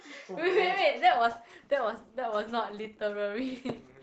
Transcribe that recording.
wait wait wait that was that was that was not literally